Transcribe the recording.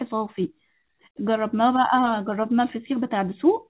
صافي جربناه بقى جربنا الفسيخ بتاع دسوق